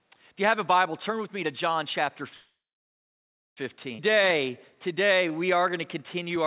If you have a Bible, turn with me to John chapter 15. Today, today we are going to continue